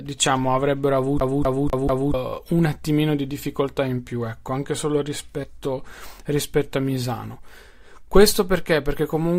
diciamo avrebbero avuto eh, un attimino di difficoltà in più ecco anche solo rispetto, rispetto a Misano questo perché? Perché comunque